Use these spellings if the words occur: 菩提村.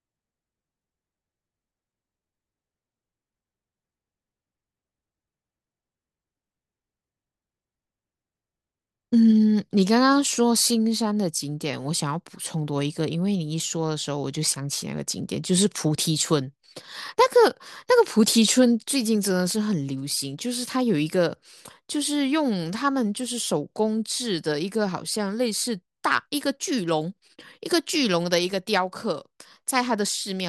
嗯，你刚刚说新山的景点，我想要补充多一个，因为你一说的时候，我就想起那个景点，就是菩提村。那个那个菩提村最近真的是很流行，就是它有一个，就是用他们就是手工制的一个好像类似大一个巨龙，一个巨龙的一个雕刻，在它的寺庙